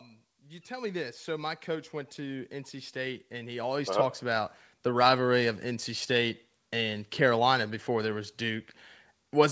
you tell me this. So my coach went to NC State, and he always uh-huh. talks about the rivalry of NC State and Carolina before there was Duke. Was